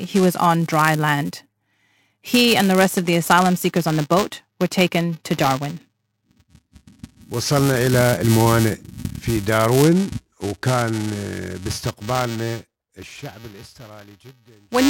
he was on dry land. He and the rest of the asylum seekers on the boat were taken to Darwin. When